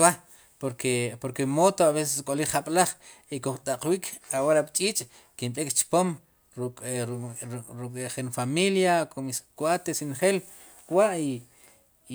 chwa' porque, porque moto a veces k'olik jab'laj kekoj t'aqwik ahora pch'ich' kimb'eek chpom, ruk', ruk kejnfamilia kon mis kuates njel wa'i